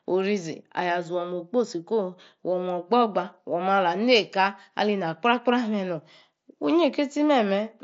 Orizi aya zwo̱ma okposi ko, wo̱ma ogbo̱gba, wo̱ma ogbo̱gb wo̱ma alaneka kprakpra me num. Wu̱nngkisti meme,